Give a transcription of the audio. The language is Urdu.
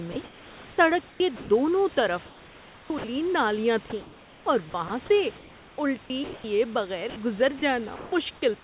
میں سڑک کے دونوں طرف کھلی نالیاں تھیں اور وہاں سے الٹی کیے بغیر گزر جانا مشکل